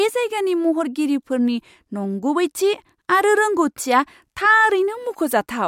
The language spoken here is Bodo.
जायगानि महरगिरिफोरनि नंगुबैथि आरो रोंग'थिया थारैनो मुंख'जाथाव!